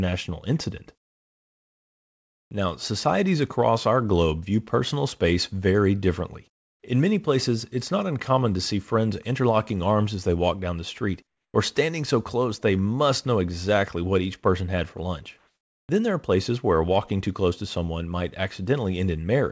international incident? Now, societies across our globe view personal space very differently. In many places, it's not uncommon to see friends interlocking arms as they walk down the street, or standing so close they must know exactly what each person had for lunch. Then there are places where walking too close to someone might accidentally end in marriage.